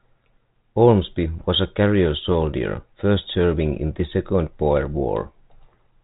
Ormsby was a career soldier first serving in the Second Boer War.